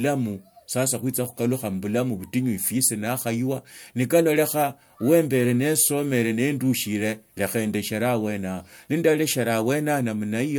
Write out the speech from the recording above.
mubulamu sasa khuitsa khukalukha mubulamu bstingu ensi ngakhaywa nekalolekha wa mbwera neesamere naandushire lakha ndeshere obwene hao iwa ndoleshera obwene yabo namna hiyo